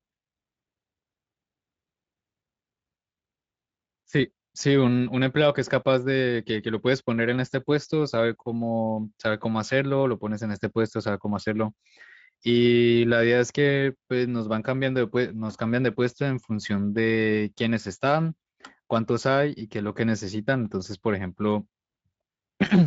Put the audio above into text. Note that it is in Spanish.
Sí, sí, un, un empleado que es capaz de, que, que lo puedes poner en este puesto, sabe cómo, sabe cómo hacerlo, lo pones en este puesto, sabe cómo hacerlo. Y la idea es que pues, nos van cambiando de, pue- nos cambian de puesto en función de quiénes están, cuántos hay y qué es lo que necesitan. Entonces, por ejemplo,